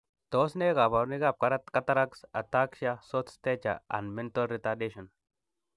Tos nee koborunoikab Cataracts, ataxia, short stature, and mental retardation?